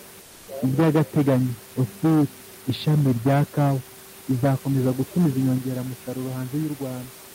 mu by'agateganyo, ocir-ishami rya kawa izakomeza gutumiza inyongeramusaruro hanze y'u rwanda